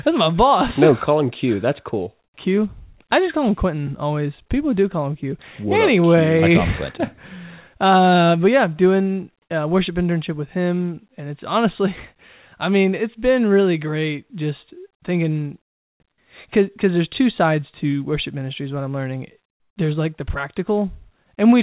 That's my boss. No, call him Q. That's cool. Q. I just call him Quentin always. People do call him Q. What anyway, Q? I call him Quentin. uh, but yeah, I'm doing uh, worship internship with him, and it's honestly, I mean, it's been really great. Just thinking, because because there's two sides to worship ministry is what I'm learning. There's like the practical, and we